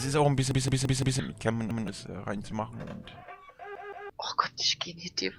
ist auch ein bisschen mehr Arbeit, ähm, Cam und alles äh, reinzumachen und. Oh Gott, ich gehe dir